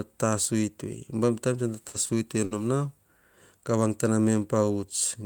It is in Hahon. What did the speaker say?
tasu tei. Tasui te nom nao, kamam tena ven pahots,